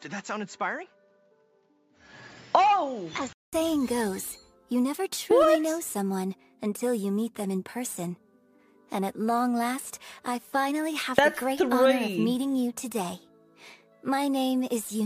Did that sound inspiring? Oh! As the saying goes, you never truly what? know someone until you meet them in person. And at long last, I finally have That's the great three. honor of meeting you today. My name is Yun